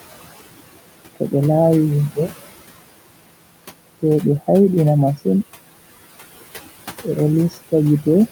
To be lari himbe sai be haidina masin, bedo lista gite